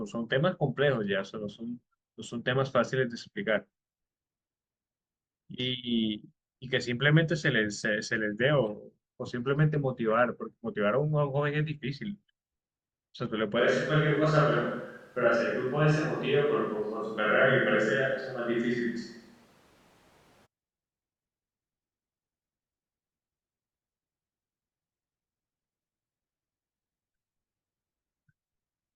son temas complejos ya, o sea, no son, no son temas fáciles de explicar. Y, y que simplemente se les, se, se les dé o, o simplemente motivar, porque motivar a un, a un joven es difícil O sea, tú le puedes decir cualquier cosa, pero, pero hacer que un joven se motive por, por, por su carrera me parece de las cosas más difíciles.